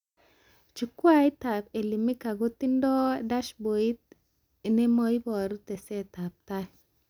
Chukwaitab Elimika kotindoi dashbodit emaiboru tesetab tai